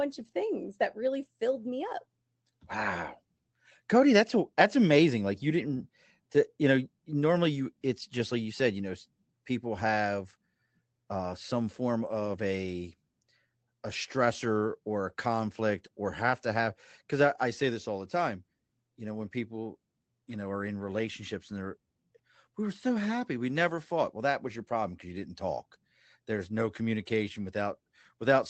bunch of things that really filled me up. Wow. Cody, that's that's amazing. Like you didn't to you know normally you it's just like you said you know people have uh, some form of a a stressor or a conflict or have to have because I, I say this all the time you know when people you know are in relationships and they're we were so happy we never fought well that was your problem because you didn't talk there's no communication without without